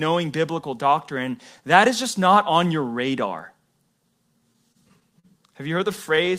knowing biblical doctrine, that is just not on your radar. Have you heard the phrase,